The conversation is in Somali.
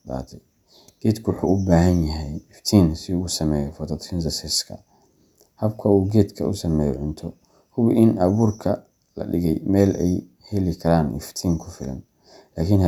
daatay. Geedku wuxuu u baahan yahay iftiin si uu u sameeyo photosynthesiska habka uu geedku u sameeyo cunto. Hubi in abuurka la dhigay meel ay heli karaan iftiin ku filan, laakiin